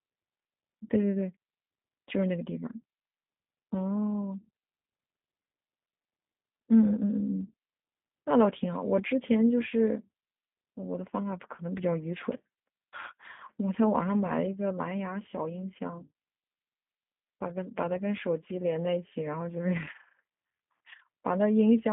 对对对，就是那个地方。哦，嗯嗯嗯，嗯那倒挺好。我之前就是我的方法可能比较愚蠢，我在网上买了一个蓝牙小音箱，把跟把它跟手机连在一起，然后就是 把那音箱